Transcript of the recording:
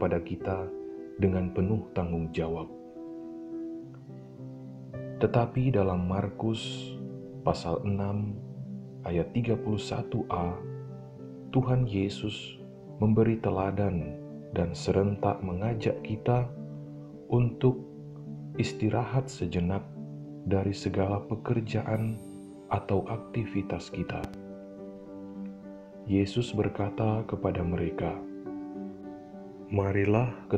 kepada kita dengan penuh tanggung jawab. Tetapi dalam Markus pasal 6 ayat 31a Tuhan Yesus memberi teladan dan serentak mengajak kita untuk istirahat sejenak dari segala pekerjaan atau aktivitas kita. Yesus berkata kepada mereka, "Marilah ke